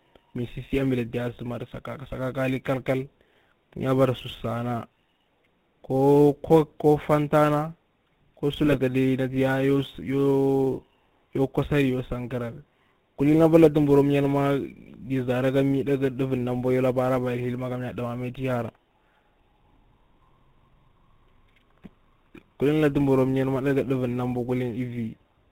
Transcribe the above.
misi si anta ya kwasari, saka ƙa halli kal kal, ya bara su sa na ko ko coke ko fanta na ko su laka de natu yu kwasari yu sanƙarari, kulini apa lakutu mbru akwa nyan ma gir za ra ka mi ɗa ga ɗuvirna a bwa, har a bara hil ma kamya ɗomamai anti i hara, kulin ta bora kwa mhyanma, kulin i vi